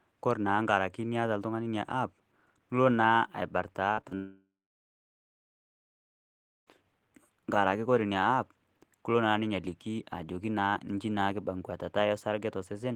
kore naa nkaraki niata oltung'ani app ilo naa aibartaa tenaa nkaraki ore inia app kelo naa ninye ajoki naa inji naa kiba enkwatata osarge tosesen